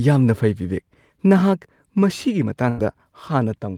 ꯌꯥꯝꯅ ꯐꯩ ꯕꯤꯕꯦꯛ! ꯅꯍꯥꯛ ꯃꯁꯤꯒꯤ ꯃꯇꯥꯡꯗ ꯍꯥꯟꯅ